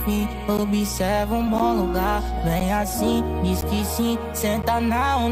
enfim Observa um bom lugar, vem assim Diz que sim, senta na